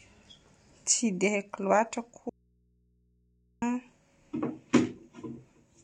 Tsy dia haiko loatra